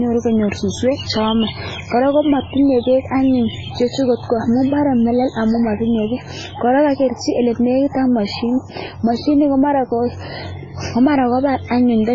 konyor suswek che ame. Kora komotinye beek anyun bore melel amun motinye beek. Kora kagikerchi ole negit ak moshinit. Moshinini ko mara kobar anyun